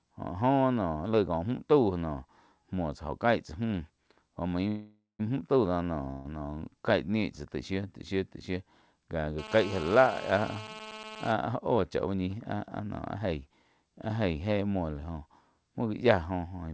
joh-joh noh laig kóh mju tau noh muo tsá oh kai tsá múh joh main muo mju tau do noh caí niu tsá, tai shiu-tai shiu ká já caí já láh áh-áh óh chá úh ñih áh-áh eig áh eig éh mole jo muou gá yia jo-jo